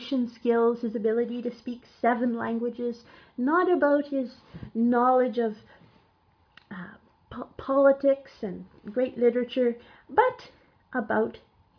skills, his ability to speak seven languages, not about his knowledge of uh, po politics and great literature, but about